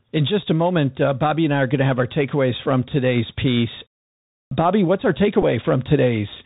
In just a moment, uh, Bobbi and I are going to have our takeaways from today's piece. Bobbi, what's our takeaway from today's